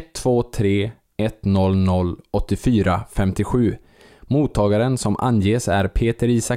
123 100 8457. Mottagaren som anges är Peter Isak